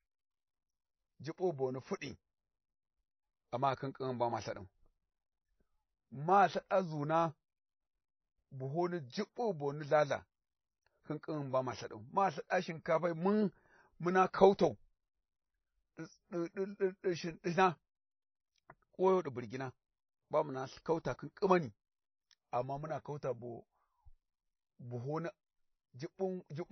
jubbun boni fudi, amma khin ƙhinghun ba ma lthaɗau, ma lthaɗa zuna buhu ni jubbi boni lhalha khin khinghum ba ma lthaɗau, ma lthaɗa shinkapai mun muna kautau shinɗina kuwayo ɗi burgina muna kauta khin ƙhimani, amma muna katau buhuni juɓɓun juɓɓun